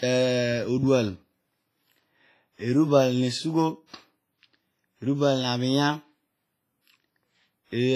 odual erubal neesugho erubal nabhenya